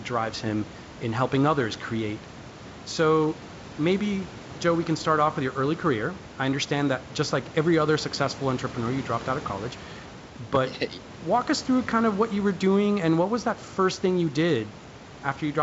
drives him in helping others create. So maybe Joe, we can start off with your early career. I understand that just like every other successful entrepreneur, you dropped out of college, but walk us through kind of what you were doing and what was that first thing you did after you